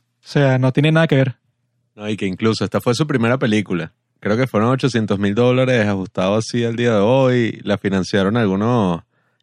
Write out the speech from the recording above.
o sea, no tiene nada que ver. No, y que incluso esta fue su primera película. Creo que fueron 800 mil dólares ajustados así al día de hoy, la financiaron algunos